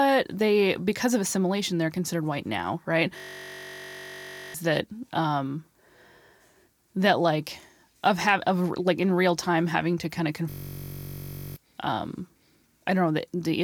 they, because of assimilation, they're considered white now, right?" that um, that like of have of like in real time having to kind of confront um I don't know the the